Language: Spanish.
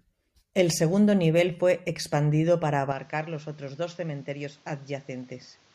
El segundo nivel fue expandido para abarcar los otros dos cementerios adyacentes.